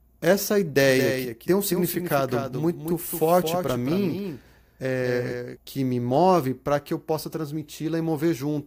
essa ideia que tem um significado muito forte para mim, é, que me move, para que eu possa transmiti-la e mover junto.